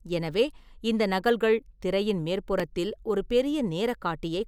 எனவே இந்த நகல்கள் திரையின் மேற்புறத்தில் ஒரு பெரிய நேர காட்டியைக்